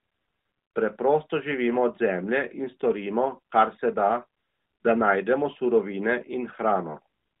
Preprosto živimo od zemlje in storimo, kar se da, da najdemo surovine in hrano.